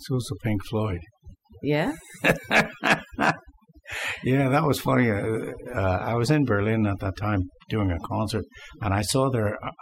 so was a Pink Floyd. Yeah. yeah, that was funny. Uh, uh, I was in Berlin at that time doing a concert, and I saw their uh,